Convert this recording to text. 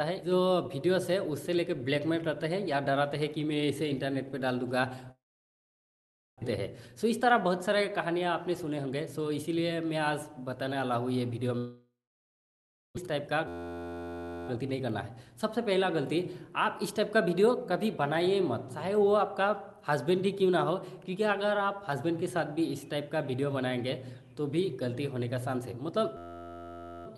है जो वीडियोस है उससे लेके ब्लैकमेल करते हैं या डराते हैं कि मैं इसे इंटरनेट पे डाल दूंगा देते हैं सो इस तरह बहुत सारे कहानियाँ आपने सुने होंगे सो इसीलिए मैं आज बताने वाला हूँ ये वीडियो किस टाइप का गलती नहीं करना है सबसे पहला गलती आप इस टाइप का वीडियो कभी बनाइए मत चाहे वो आपका हस्बैंड ही क्यों ना हो क्योंकि अगर आप हस्बैंड के साथ भी इस टाइप का वीडियो बनाएंगे तो भी गलती होने का चांस है मतलब